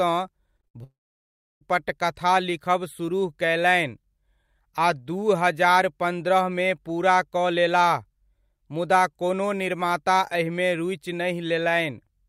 पटकथा लिखब सुरुह कयलनि, आ दू हजार पन्द्रहमे पूरा कऽ लेलाह, मुदा कोनो निर्माता एहिमे रुचि नहि लेलनि।